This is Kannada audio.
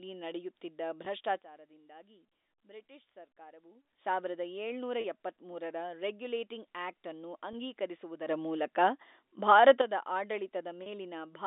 ನಡೆಯುತ್ತಿದ್ದ ಭ್ರಷ್ಟಾಚಾರದಿಂದಾಗಿ ಬ್ರಿಟಿಷ್ ಸರ್ಕಾರವು ಸಾವಿರದ ಏಳುನೂರ ಎಪ್ಪತ್ತ್ಮೂರರ ರೆಗ್ಯುಲೇಟಿಂಗ್ ಆಕ್ಟ್ ಅನ್ನು ಅಂಗೀಕರಿಸುವುದರ ಮೂಲಕ ಭಾರತದ ಆಡಳಿತದ ಮೇಲಿನ